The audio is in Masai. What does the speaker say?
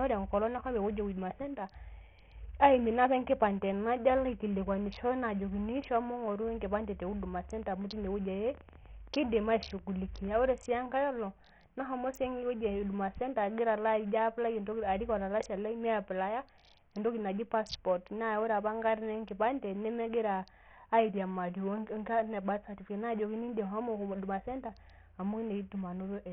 ore enkolong nashomo ewueji e huduma center, aimina apa enkipande, najo alo aikilikwanisho naajokini, shomo ngoru enkipande te huduma center, amu teine wueji ake kidim aishungulikia, ore sii tenkae olong' nashomo sii ewueji e huduma center agira Alo arik olalashe Lai ,me apply entoki naji passport, amu ore apa inkarn enkipande nemeiriamari onkarn e birth certificate naajokini shomo huduma center amu teine idim anoto